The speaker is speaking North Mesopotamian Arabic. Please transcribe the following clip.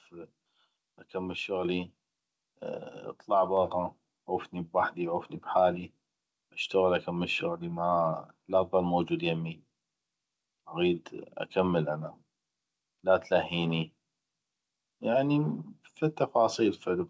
اكمل شغلي اطلع بغه عوفني ببحدي عوفني بحالي اشتغل اكمل شغلي لا تظل موجود يمي اغيد اكمل انا لا تلهيني يعني فد تفاصيل فد